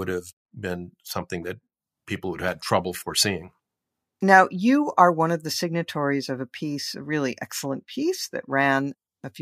have been something that people would have had trouble foreseeing. Now, you are one of the signatories of a piece, a really excellent piece that ran a few